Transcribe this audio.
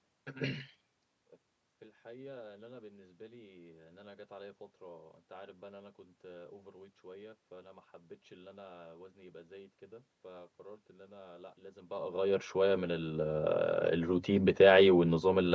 في الحقيقه ان انا بالنسبه لي ان انا جت عليا فتره انت عارف بقى ان انا كنت اوفر ويت شويه فانا ما حبيتش ان انا وزني يبقى زايد كده فقررت ان انا لا لازم بقى اغير شويه من ال- الروتين بتاعي والنظام اللي